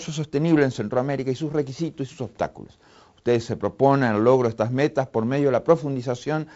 sostenible en Centroamérica y sus requisitos y sus obstáculos. Ustedes se proponen el logro de estas metas por medio de la profundización